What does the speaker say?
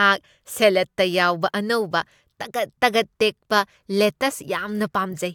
ꯁꯦꯂꯠꯇ ꯌꯥꯎꯕ ꯑꯅꯧꯕ ꯇꯒꯠ ꯇꯒꯠ ꯇꯦꯛꯄ ꯂꯦꯇꯁ ꯌꯥꯝꯅ ꯄꯥꯝꯖꯩ ꯫